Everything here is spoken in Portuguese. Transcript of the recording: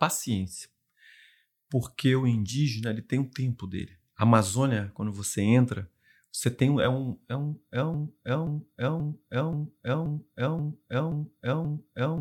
paciência, porque o indígena ele tem um tempo dele. A Amazônia, quando você entra, você tem é um, é um, é um